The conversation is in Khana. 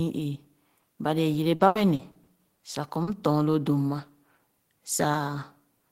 ee bari ē yere ba mɛ ne sa kɔ m dɔn lo dum ma sa